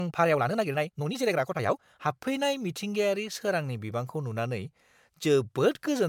भारायाव लानो नागिरनाय न'नि जिरायग्रा खथायाव हाबफैनाय मिथिंगायारि सोरांनि बिबांखौ नुनानै जोबोद